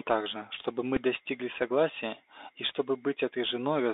также, чтобы мы достигли согласия и чтобы быть отражено